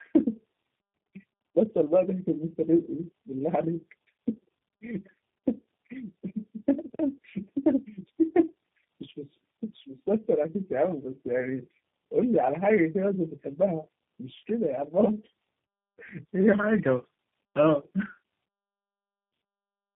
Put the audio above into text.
بطل بقى ضحكة مستر رزق دي، بالله عليك مش بس مش مستكتر عليك يا عم بس يعني قول لي على حاجة كده مثلا بتحبها مش كده يا عم عمر. هي حاجة بقى. اه